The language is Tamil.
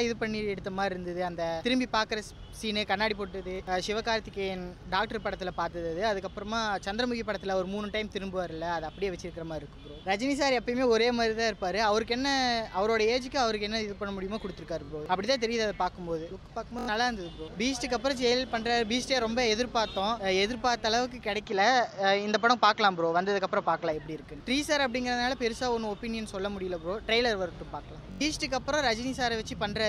இது பண்ணி எடுத்த மாதிரி இருந்தது அந்த திரும்பி பார்க்குற சீனு கண்ணாடி போட்டது சிவகார்த்திகேயன் டாக்டர் படத்தில் பார்த்தது அதுக்கப்புறமா சந்திரமுகி படத்தில் ஒரு மூணு டைம் திரும்புவார்ல அது அப்படியே வச்சிருக்கிற மாதிரி இருக்கும் ப்ரோ ரஜினி சார் எப்பயுமே ஒரே மாதிரி தான் இருப்பார் அவருக்கு என்ன அவரோட ஏஜுக்கு அவருக்கு என்ன இது பண்ண முடியுமோ கொடுத்துருக்காரு ப்ரோ அப்படி தான் தெரியுது அதை பார்க்கும்போது லுக் பார்க்கும்போது நல்லா இருந்தது ப்ரோ பீஸ்ட்டுக்கு அப்புறம் ஜெயில் பண்ணுற பீஸ்டே ரொம்ப எதிர்பார்த்தோம் எதிர்பார்த்த அளவுக்கு கிடைக்கல இந்த படம் பார்க்கலாம் ப்ரோ வந்ததுக்கப்புறம் பார்க்கலாம் எப்படி இருக்குன்னு ட்ரீ சார் அப்படிங்கிறதுனால பெருசாக ஒன்றும் ஒப்பீனியன் சொல்ல முடியல ப்ரோ ட்ரெய்லர் வரட்டும் பார்க்கலாம் பீஸ்ட்டுக்கு அப்புறம் ரஜினி சாரை வச்சு பண்ணுறாரு